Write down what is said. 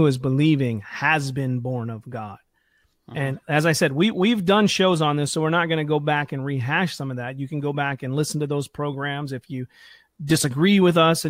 is believing has been born of God. Uh-huh. And as I said, we we've done shows on this, so we're not going to go back and rehash some of that. You can go back and listen to those programs if you disagree with us and